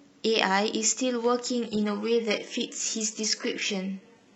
A I is still working in a way that fits his description